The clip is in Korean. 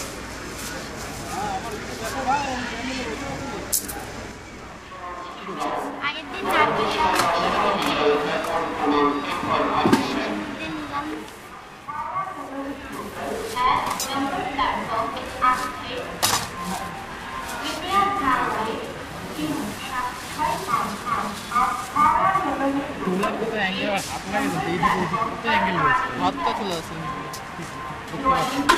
number platform is upstairs. Prepare the way হাতটা চলে আসে